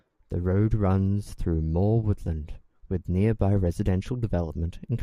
The road runs through more woodland, with nearby residential development